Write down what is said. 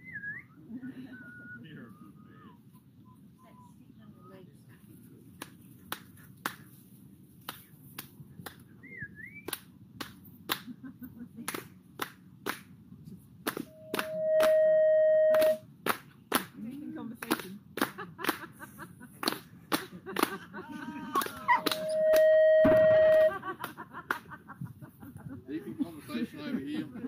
station over here.